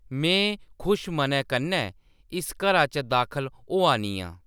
में खुश मनै कन्नै इस घरा च दाखल होआ नी आं।